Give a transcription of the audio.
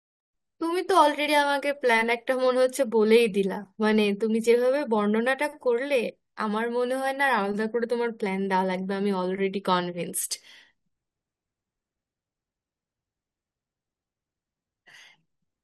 তুমি তো অলরেডি আমাকে প্ল্যান একটা মনে হচ্ছে বলেই দিলা মানে তুমি যেভাবে বর্ণনাটা করলে আমার মনে হয় না আর আলাদা করে তোমার প্ল্যান দেওয়া লাগবে আমি অলরেডি কনভিন্সড